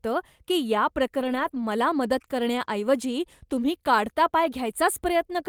होतं की या प्रकरणात मला मदत करण्याऐवजी तुम्ही काढता पाय घ्यायचाच प्रयत्न